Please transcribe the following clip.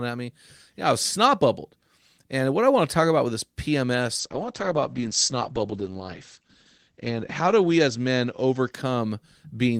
at me. Yeah, I was snot bubbled. And what I want to talk about with this PMS, I want to talk about being snot bubbled in life. And how do we as men overcome being